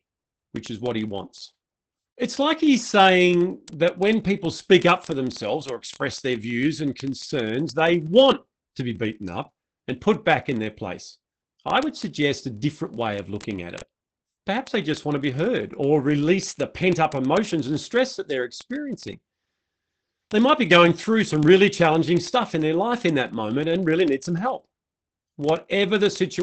which is what he wants. It's like he's saying that when people speak up for themselves or express their views and concerns, they want to be beaten up and put back in their place. I would suggest a different way of looking at it. Perhaps they just want to be heard or release the pent up emotions and stress that they're experiencing. They might be going through some really challenging stuff in their life in that moment and really need some help. Whatever the